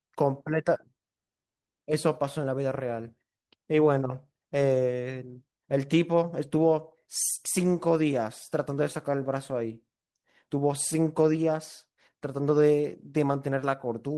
Completa. Eso pasó en la vida real. Y bueno, eh, el tipo estuvo c- cinco días tratando de sacar el brazo ahí. Tuvo cinco días tratando de, de mantener la cordura,